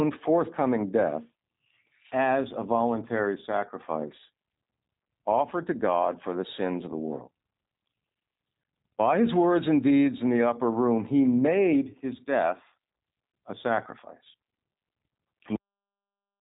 forthcoming death as a voluntary sacrifice offered to God for the sins of the world. By his words and deeds in the upper room, he made his death a sacrifice. He